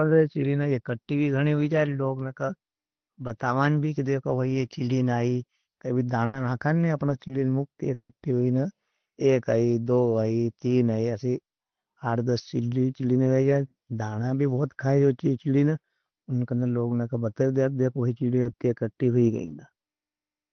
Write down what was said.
रहे हैं चिलीनों, ये कटी भी घणे होई जाय लोगनों का बतावाँ भी, किजे को वह ये चिलीन आई। किजे भी दाना नाकान ने अपना चिलीन मुक्ती, ये कटी होई ना, एक आई, दो आई, तीन आई, हार दस चिल ने वाई जाय। दाना भी बहुत खाये चिलीन ने, उनकने लोगना का बतावाँ दात, देख वही चिलीन अपने चिलीन अपने कटी भी घणे होई ना।